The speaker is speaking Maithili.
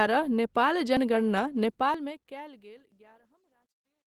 एगारह नेपाल जनगणना नेपालमे कयल गेल ग्यारहम राष्ट्रिय